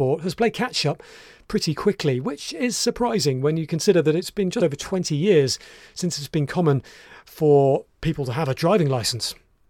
has played catch up pretty quickly, which is surprising when you consider that it's been just over 20 years since it's been common for people to have a driving license.